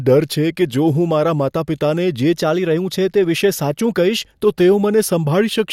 ડર છે કે જો હું મારાં માતાપિતાને જે ચાલી રહ્યું છે તે વિશે સાચું કહીશ, તો તેઓ મને સંભાળી શકશે